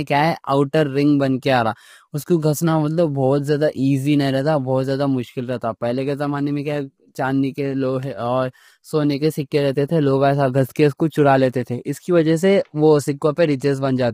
اس کو گھسنا بہت زیادہ ایزی نہیں رہتا، بہت زیادہ مشکل رہتا۔ پہلے کے زمانے میں چاندی اور سونے کے سکے رہتے تھے، لوگ گھس کے اس کو چورا لیتے تھے۔ اس کی وجہ سے وہ سکوں پر رِجز بن جاتے